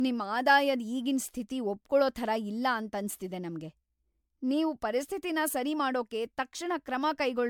ನಿಮ್ ಆದಾಯದ್ ಈಗಿನ್ ಸ್ಥಿತಿ ಒಪ್ಕೊಳೊ ಥರ ಇಲ್ಲ ಅಂತನ್ಸಿದೆ ನಮ್ಗೆ, ನೀವು ಪರಿಸ್ಥಿತಿನ ಸರಿ ಮಾಡೋಕೆ ತಕ್ಷಣ‌ ಕ್ರಮ ಕೈಗೊಳ್ಬೇಕು